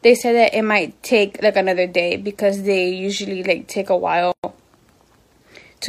they said that it might take like another day because they usually like take a while to